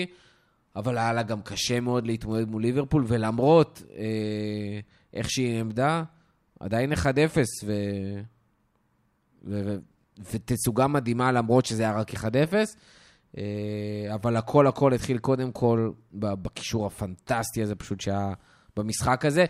אבל היה לה גם קשה מאוד להתמודד מול ליברפול, ולמרות אה, איך שהיא נעמדה, עדיין 1-0, ו... ו... ותצוגה מדהימה למרות שזה היה רק 1-0. אה, אבל הכל הכל התחיל קודם כל בקישור הפנטסטי הזה, פשוט שהיה במשחק הזה.